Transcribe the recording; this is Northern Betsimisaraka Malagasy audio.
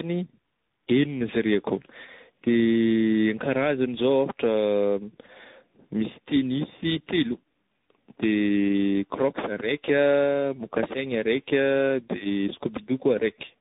enina zare akao de karazany zao ôhatra misy tenisy telo, de krôksa raika, môkasaigna raika, de skobido koa raiky.